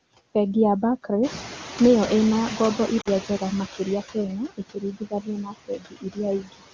Bengi ya Barclays nĩyo ĩna ngombo iria njega makĩria Kenya ĩkĩringithanio na bengi iria ingĩ